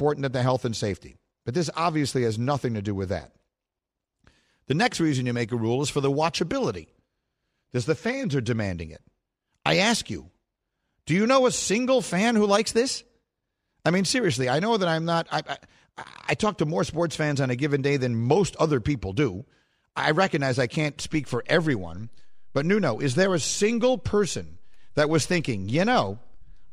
important than the health and safety. But this obviously has nothing to do with that. The next reason you make a rule is for the watchability, because the fans are demanding it. I ask you, do you know a single fan who likes this? I mean, seriously, I know that I'm not. I, I, I, talk to more sports fans on a given day than most other people do. I recognize I can't speak for everyone, but Nuno, is there a single person that was thinking, you know,